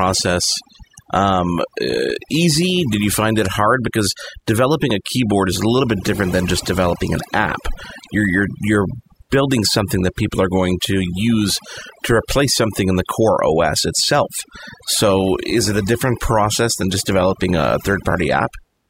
process, um, uh, easy? Did you find it hard? Because developing a keyboard is a little bit different than just developing an app. You're you're you're building something that people are going to use to replace something in the core OS itself. So, is it a different process than just developing a third party app?